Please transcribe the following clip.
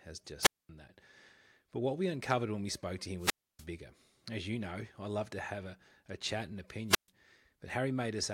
has just done that. But what we uncovered when we spoke to him bigger. As you know, I love to have a, a chat and opinion, but Harry made us